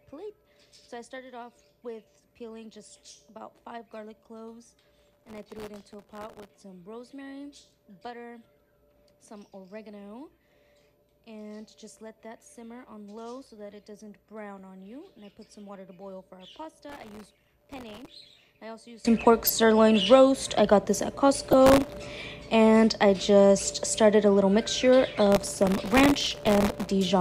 plate. So I started off with peeling just about 5 garlic cloves and I threw it into a pot with some rosemary, butter, some oregano, and just let that simmer on low so that it doesn't brown on you. And I put some water to boil for our pasta. I used penne. I also used some pork sirloin roast. I got this at Costco. And I just started a little mixture of some ranch and Dijon